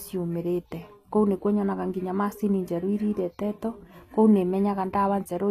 ciumĩrĩte. Nĩkuo nyonaga nginya macini njerũ iria iretetwo, kũu nĩ menyaga ndawa njerũ